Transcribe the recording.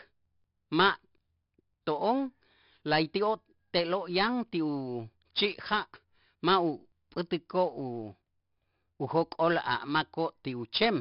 ma' to'on la'ayti'oo' te'lo' yan ti uchi' ja' ma' upät'ikoo' u- ujok'ol a' makoo' ti uchem